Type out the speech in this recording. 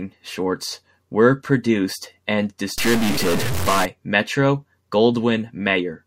shorts were produced and distributed by Metro-Goldwyn-Mayer.